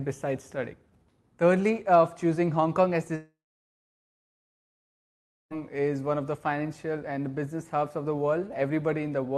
besides studying. Thirdly, of choosing Hong Kong as the Kong is one of the financial and business hubs of the world. Everybody in the